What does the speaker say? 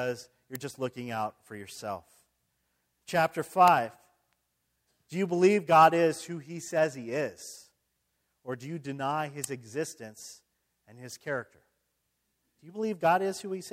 you're just looking out for yourself? Chapter 5 Do you believe God is who he says he is, or do you deny his existence and his character? Do you believe God is who he